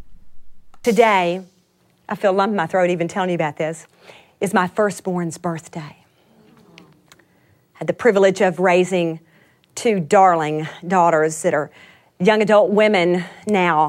Today, I feel lump in my throat even telling you about this, is my firstborn's birthday. I had the privilege of raising two darling daughters that are young adult women now